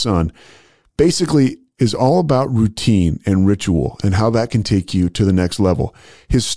Sun, basically is all about routine and ritual and how that can take you to the next level. His